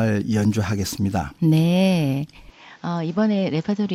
연주하겠습니다. 네. 어, 이번에 레파토리도